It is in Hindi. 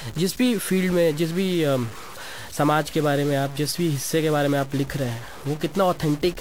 जिस भी फील्ड में जिस भी समाज के बारे में आप जिस भी हिस्से के बारे में आप लिख रहे हैं वो कितना ऑथेंटिक